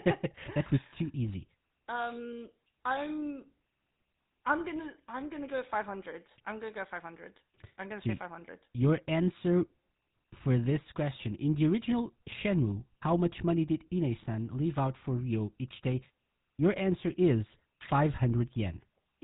that was too easy. Um, I'm. I'm gonna I'm gonna go 500. I'm gonna go 500. I'm gonna so say 500. Your answer for this question. In the original Shenmue, how much money did Ine-san leave out for Ryo each day? Your answer is 500 yen.